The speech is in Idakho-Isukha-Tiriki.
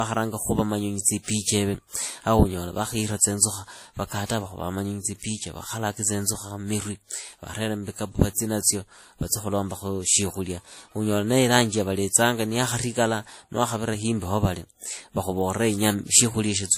vakharanga khuva manyonyi tsipicha, unyola vakhira tsinzukha vakataa vakhuvaa manyonyi tsipicha vakhalake tsinzukha mirwi varele mbikapu vatsi natsio, vatsi khulombakhu shikhulia. Unyola nee lanji ya valitsanga niyakharikala niwakhavira himbi wa vali vakhuvola shiikhulya ishi tsia